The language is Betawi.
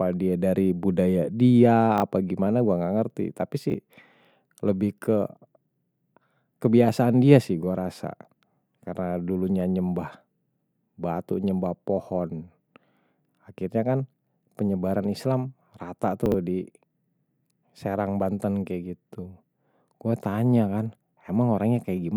Apa dia dari budaya dia. apa gimana gua gak ngerti. Tapi sih lebih ke kebiasaan dia sih gua rasa, karena dulunya nyembah, batu nyembah pohon. Akhirnya kan penyebaran islam rata tuh di serang banten kaya gitu. Gua tanya kan, emang orangnya kaya gimana